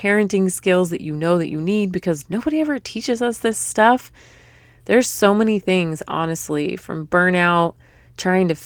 parenting skills that you know that you need because nobody ever teaches us this stuff. There's so many things, honestly, from burnout trying to